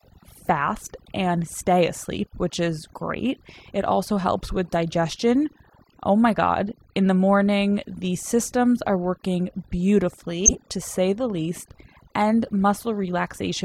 fast and stay asleep, which is great. It also helps with digestion. Oh my God. In the morning, the systems are working beautifully, to say the least, and muscle relaxation